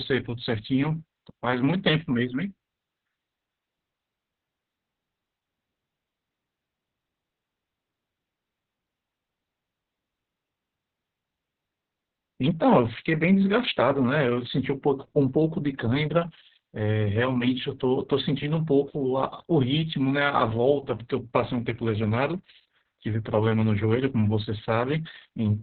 você, tudo certinho? Faz muito tempo mesmo, hein? Então, eu fiquei bem desgastado, né? Eu senti um pouco, um pouco de cãibra. É, realmente, eu tô, tô sentindo um pouco a- o ritmo, né? A volta, porque eu passei um tempo lesionado. Tive problema no joelho, como você sabe,